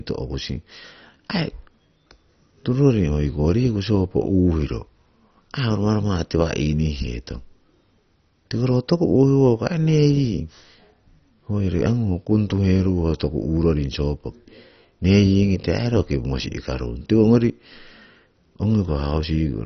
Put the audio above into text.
to'kusing, aii tururoring hoiko riku sopo uhiro aii ho rumaruma' tiwa' inihiheton. Tiko ro toku inihiwoku aii neying, hoyori angu ho kung tuherui ho toku uroring sopoki, neyingite aii ro kipu mosi'korung, tiwongori ongo riku hausiki